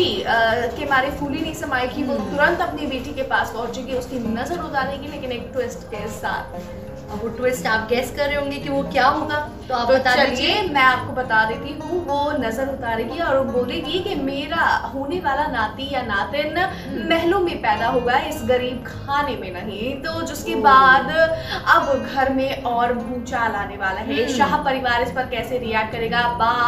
के मारे फूली नहीं समाएगी कि वो तुरंत अपनी बेटी के पास पहुंचेगी उसकी नज़र उतारेगी लेकिन एक ट्विस्ट के साथ वो ट्विस्ट आप गैस कर रहे होंगे कि वो क्या होगा तो आप तो बता दीजिए मैं आपको बता देती हूँ वो नजर उतारेगी और वो बोलेगी कि मेरा होने वाला नाती या नातिन हम्म। महलों में पैदा होगा इस गरीब खाने में नहीं तो जिसके बाद अब घर में और भूचाल आने वाला है हम्म। शाह परिवार इस पर कैसे रिएक्ट करेगा बा